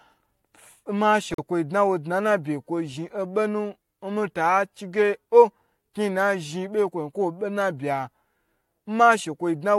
nma shekwo boda dna n na bye kwo zhi bo nu n mi ta chi ge oh kni na zhin beye kwo, bye n na bye, n ma shekwo dna